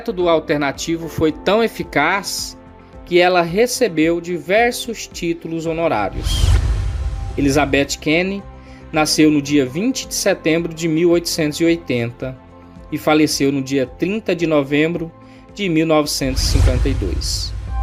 método alternativo foi tão eficaz que ela recebeu diversos títulos honorários. Elizabeth Kenny nasceu no dia 20 de setembro de 1880 e faleceu no dia 30 de novembro de 1952.